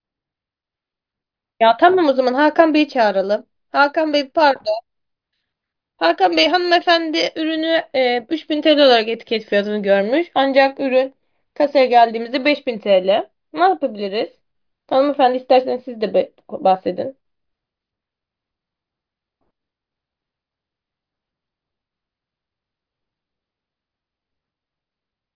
Ya tamam o zaman Hakan Bey'i çağıralım. Hakan Bey pardon. Hakan Bey hanımefendi ürünü e, 3000 TL olarak etiket fiyatını görmüş. Ancak ürün kasaya geldiğimizde 5000 TL. Ne yapabiliriz? Hanımefendi isterseniz siz de be- bahsedin.